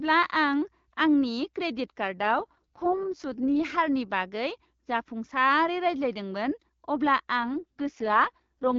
आं आंनि क्रेडिट कार्डआव खम सुदनि हारनि बागै जाफुंसारै रायलायदोंमोन, अब्ला आं गोसोआ